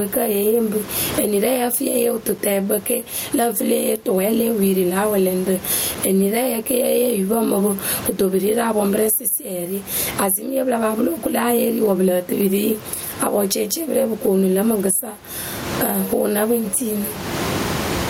kǝ́ wǝ́ ye yee mǝ pǝ enirɛɛ yǝ fɨ le ŋ yee wʊtutɛɛkpǝ ke lǝ ŋ fɨ le ŋ yee tʊwɛ le ŋ wiiri lǎ wɛlɛŋrǝ. Enirɛɛ ke ye yee oyupǝ mɨ pɨ Kɨto pǝ ri rǝ apɔŋpǝ rɛ sɩsiɛrɩ. Azimiye pǝ la pa ya pɨ lóó ku lǝ ya yée ri wǝǝ pǝ lǝǝ tɨ pɨ ri apɔŋceeceepǝ rɛ sɩsiɛrɩ mɨŋkɨsa. Ǝŋ ŋ wǝ wǝ́ ŋ́ nǝ pɨ ŋ́ tii nɨ.